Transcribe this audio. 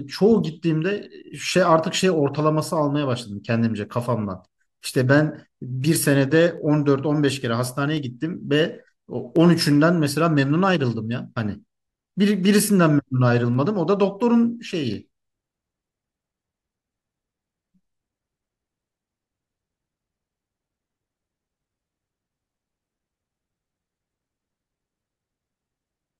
çoğu gittiğimde şey artık şey ortalaması almaya başladım kendimce kafamdan. İşte ben bir senede 14-15 kere hastaneye gittim ve o 13'ünden mesela memnun ayrıldım ya. Hani bir, birisinden memnun ayrılmadım. O da doktorun şeyi.